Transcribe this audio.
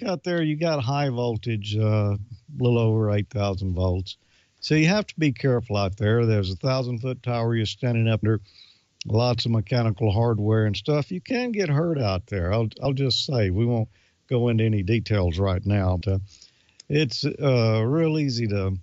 out there, you got high voltage, uh, a little over 8,000 volts. So you have to be careful out there. There's a thousand foot tower you're standing up under lots of mechanical hardware and stuff. You can get hurt out there. I'll I'll just say we won't go into any details right now, uh, it's uh, real easy to